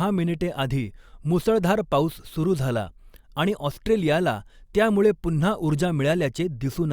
दहा मिनिटे आधी मुसळधार पाऊस सुरू झाला आणि ऑस्ट्रेलियाला त्यामुळे पुन्हा ऊर्जा मिळाल्याचे दिसून